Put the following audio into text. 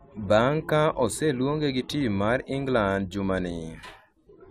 bang' ka oseluonge gi tim mar Inglan jumani